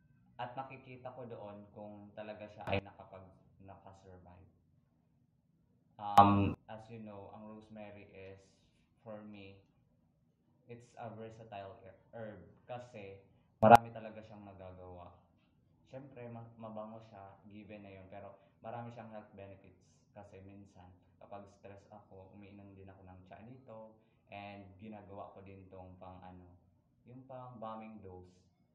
At makikita ko doon kung talaga siya ay nakapag, nakasurvive. Um, as you know, ang rosemary is for me, it's a versatile herb kasi marami talaga siyang magagawa. Siyempre, mabango siya, given na yun. Pero marami siyang health benefits kasi minsan kapag stress ako, umiinom din ako ng cha nito and ginagawa ko din tong pang ano, yung pang bombing dose.